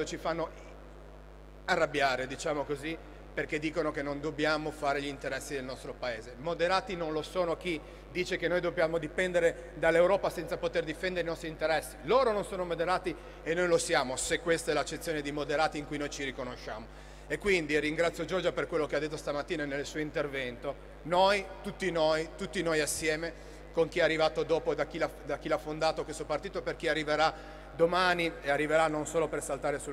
ci fanno arrabbiare, diciamo così, perché dicono che non dobbiamo fare gli interessi del nostro Paese. Moderati non lo sono chi dice che noi dobbiamo dipendere dall'Europa senza poter difendere i nostri interessi. Loro non sono moderati e noi lo siamo, se questa è l'accezione di moderati in cui noi ci riconosciamo. E quindi ringrazio Giorgia per quello che ha detto stamattina nel suo intervento. Noi, tutti noi, tutti noi assieme con chi è arrivato dopo, da chi, l'ha, da chi l'ha fondato questo partito, per chi arriverà domani e arriverà non solo per saltare sul